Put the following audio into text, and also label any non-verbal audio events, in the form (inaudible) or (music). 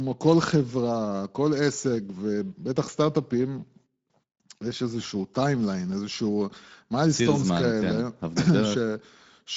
כמו כל חברה, כל עסק, ובטח סטארט-אפים, יש איזשהו טיימליין, איזשהו מיילסטונס כאלה, כן, (laughs) ש,